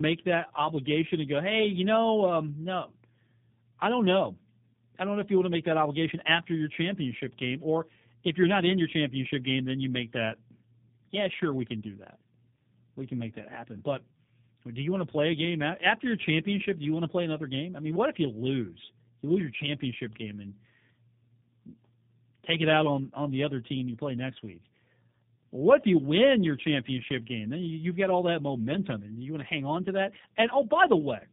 make that obligation and go, hey, you know, um, no, I don't know. I don't know if you want to make that obligation after your championship game, or if you're not in your championship game, then you make that. Yeah, sure, we can do that. We can make that happen. But do you want to play a game after your championship? Do you want to play another game? I mean, what if you lose? You lose your championship game and take it out on, on the other team you play next week. What if you win your championship game? Then you've got all that momentum and you want to hang on to that. And oh, by the way,